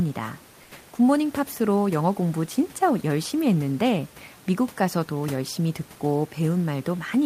듣습니다. 굿모닝 팝스로 영어 공부 진짜 열심히 했는데 미국 가서도 열심히 듣고 배운 말도 많이